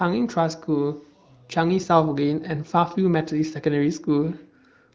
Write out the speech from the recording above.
Tanglin Trust School Changi South Lane and Fairfield Methodist Secondary School